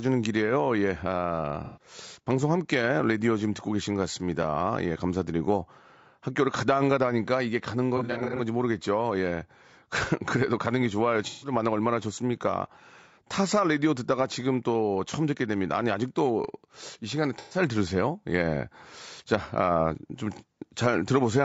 주는 길이에요. 예, 아, 방송 함께 레디오 지금 듣고 계신 것 같습니다. 예, 감사드리고, 학교를 가다 안 가다 하니까 이게 가는 건지 안 가는 건지 모르겠죠. 예. 그래도 가는 게 좋아요. 만나면 얼마나 좋습니까? 타사 라디오 듣다가 지금 또 처음 듣게 됩니다. 아니, 아직도 이 시간에 타사를 들으세요? 예. 자, 아, 좀잘 들어보세요